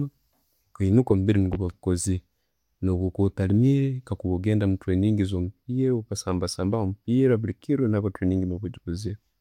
okainuka, omubiiri ne'guba gukozere, no'bwokuba otalimire kakuba ogenda omutraining ezo'mupiira okasamba sambaho omupiira bulikiro, nabwo training oba ogikoziire.